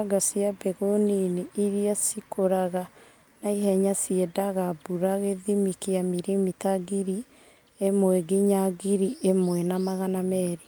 cia mbegū nini iria cikūraga na ihenya ciendaga mbura gīthimi kīa milimita ngiri ĩmwenginya ngiri ĩmwena magana merĩ.